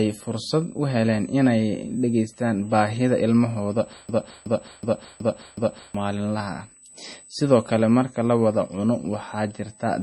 fursaad u helen oga malin laha ah sithokale marka lawadha cuno waxaa jirta